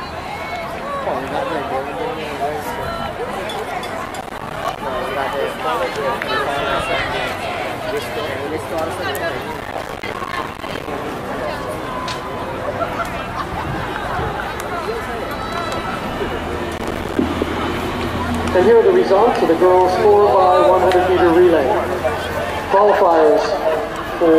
Gracias. And here are the results of the girls 4 by 100 meter relay. Qualifiers